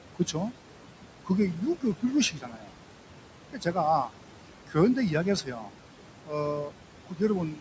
그렇죠? 그게 유교 불교식이잖아요. 그래서 제가 교인들 이야기에서요. 어, 혹 여러분